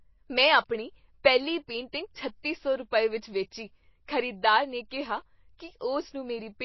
ਮੈਂ ਆਪਣੀ ਪਹਿਲੀ ਪੇਂਟਿੰਗ ਛੱਤੀ ਸੌ ਰੁਪਏ, ਵਿੱਚ ਵੇਚੀ ਖ਼ਰੀਦਦਾਰ ਨੇ ਕਿਹਾ ਕੀ ਉਸ ਨੂੰ ਮੇਰੀ